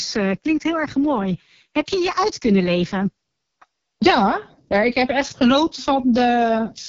klinkt heel erg mooi. Heb je je uit kunnen leven? Ja, ja ik heb echt genoten van de,